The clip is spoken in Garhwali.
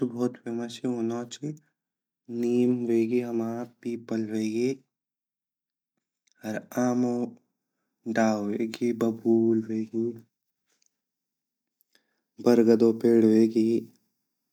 भोत फेमस ची ऊंगु नौ ची नीम वेगि हमा पीपल वेगि अर आमो डाऊ वेगि अर बबूल वेगी अर बरगदों पेड़ वेगि